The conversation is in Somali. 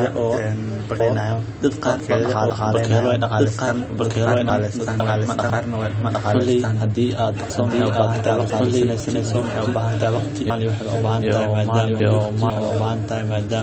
bakeyla wey daqalestan dad qarnah hadaa daqalesaneyso waxee ubahantahay dadhal juhdi iyo mal iyo wax ayey u bahan tahay madama ok